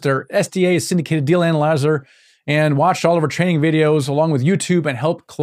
their SDA syndicated deal analyzer and watched all of our training videos along with YouTube and helped